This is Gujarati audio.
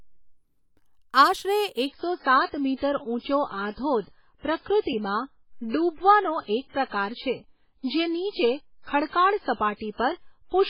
આશરે એકસો સાત મીટર ઊંચો આ ધોધ પ્રકૃતિમાં 'ડૂબવા' નો એક પ્રકાર છે, જે નીચે ખડકાળ સપાટી પર